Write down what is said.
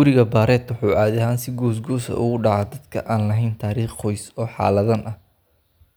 hunguriga Barrett wuxuu caadi ahaan si goos-goos ah ugu dhacaa dadka aan lahayn taariikh qoys oo xaaladdan ah.